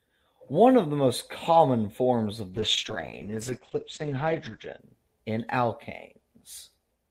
One of the most common forms of this strain is eclipsing hydrogen, in Alkanes.